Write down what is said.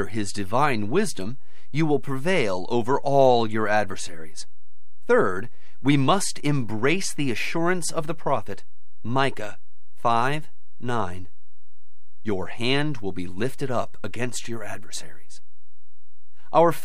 His divine wisdom, you will prevail over all your adversaries. Third, we must embrace the assurance of the prophet, Micah 5 9. Your hand will be lifted up against your adversaries. Our